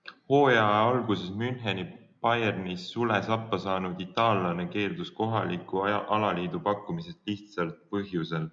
Hooaja alguses Müncheni Bayernist sule sappa saanud itaallane keeldus kohaliku alaliidu pakkumisest lihtsalt põhjusel.